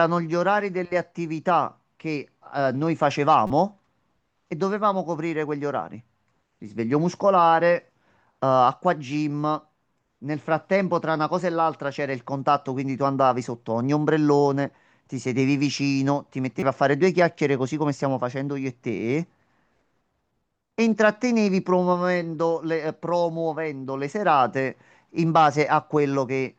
gli orari delle attività che eh, noi facevamo e dovevamo coprire quegli orari. Risveglio muscolare, eh, acqua gym. Nel frattempo, tra una cosa e l'altra c'era il contatto, quindi tu andavi sotto ogni ombrellone, ti sedevi vicino, ti mettevi a fare due chiacchiere, così come stiamo facendo io e te e intrattenevi promuovendo le, eh, promuovendo le serate in base a quello che